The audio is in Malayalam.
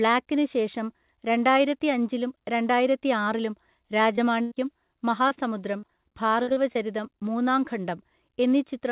ബ്ലാക്കിന് ശേഷം രണ്ടായിരത്തി അഞ്ചിലും രണ്ടായിരത്തി ആറിലും രാജമാണിക്യം, മഹാസമുദ്രം, ഭാർഗവചരിതം മൂന്നാംഖണ്ഡം എന്നീ